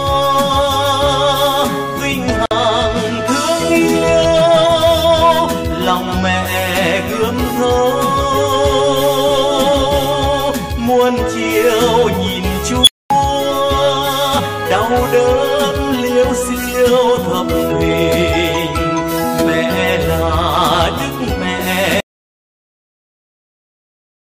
vinh hằng thương yêu lòng mẹ gươm thấu muôn chiều nhìn chúa đau đớn liêu xiêu thầm hình mẹ là